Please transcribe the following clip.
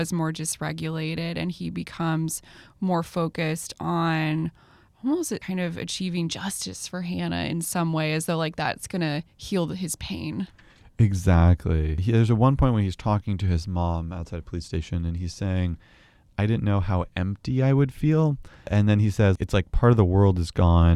more dysregulated and he becomes more focused on almost kind of achieving justice for Hannah in some way as though like that's going to heal his pain. Exactly. He, there's a one point when he's talking to his mom outside a police station and he's saying, I didn't know how empty I would feel. And then he says, It's like part of the world is gone